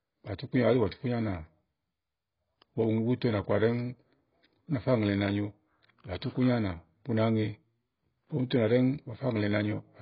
bà tú ikúnyà, bàá zi gbùgbɔ tu ikúnya wanìà. Ìgbɔ bu nyo búni to ùnà kɔà ɖɛ́ŋúú, ú nà fá ŋlɛ̀ ina nyo, bà tú íkúnya anà bú nàá ŋe. Ígbɔ buto ùnà kɔà ɖɛ́ŋúú, ú nà fá ŋlɛ̀ ina nyo. Bà